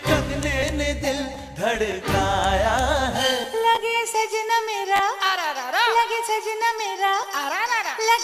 कंगने ने दिल धड़काया है लगे सजना मेरा आरा रा रा। लगे सजना मेरा आरा रा रा। लगे